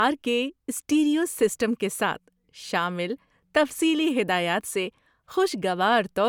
کے stereo system کے ساتھ شامل تفصیلی ہدایات سے خوشگوار طور